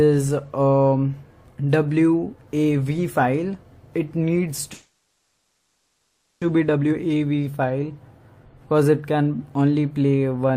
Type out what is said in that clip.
is a WAV file. It needs to be WAV file because it can only play